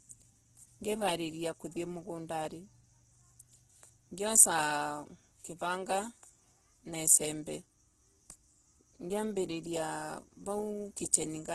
ngiivariria kuthii mugundari. Ngiosa kivanya na isembe. Ngianjiriria vau kicheni